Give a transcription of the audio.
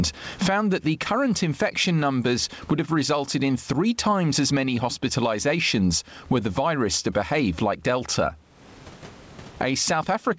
found that the current infection numbers would have resulted in three times as many hospitalisations were the virus to behave like Delta. A South African